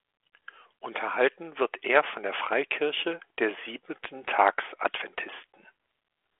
Unterhalten wird er von der Freikirche der Siebenten-Tags-Adventisten.